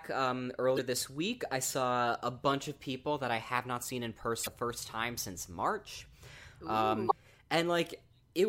um, earlier this week. I saw a bunch of people that I have not seen in person the first time since March. Um, and like, it